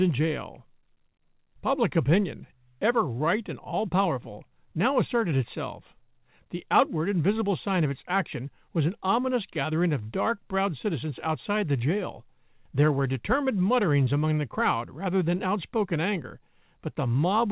in jail. Public opinion, ever right and all powerful, now asserted itself. The outward and visible sign of its action was an ominous gathering of dark browed citizens outside the jail, there were determined mutterings among the crowd rather than outspoken anger, but the mob